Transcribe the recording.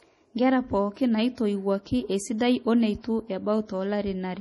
nkera pooki naatoiwuoki esidai oneitu ebau toolarin aare